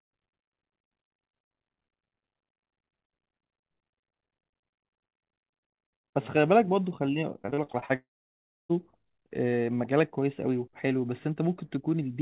بس خلي بالك برضه خليني اقول لك على حاجة برضه آه، مجالك كويس قوي وحلو بس انت ممكن تكون البيئة